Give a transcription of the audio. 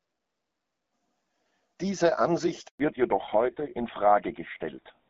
Diese Ansicht wird jedoch heute in Frage gestellt.